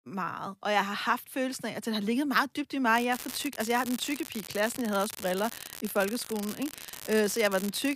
meget. Og jeg har haft følelsen af, at det har ligget meget dybt i mig. Jeg er for tyk. Altså, jeg har den tykke pige i klassen. Jeg havde også briller i folkeskolen. Ikke? Øh, så jeg var den tykke,